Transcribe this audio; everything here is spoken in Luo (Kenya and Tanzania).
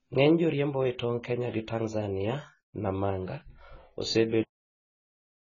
Ng'eny joriembo e tong Kenya gi Tanzania, Namanga, osebedo